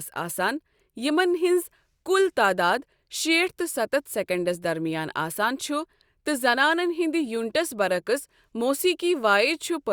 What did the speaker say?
آسان یِمن ہٕنٛز کُل تعداد شیٹھ تہٕ ستتھ سیکنڈس درمیان آسان چھ تہٕ زنانَن ہٕنٛدِ یونٹس برعکس موسیقی وٲے چھُ